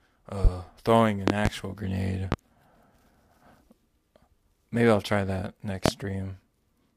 uh throwing an actual grenade maybe I'll try that next stream.